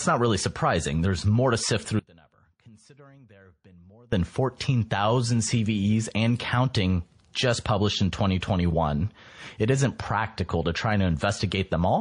not really surprising. There's more to sift through than ever, considering there have been more than 14,000 CVEs and counting just published in 2021 it isn't practical to try to investigate them